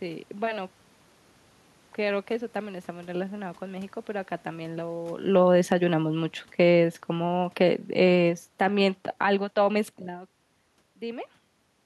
bueno, Creo que eso también está muy relacionado con México, pero acá también lo, lo desayunamos mucho, que es como que es también t- algo todo mezclado. Dime,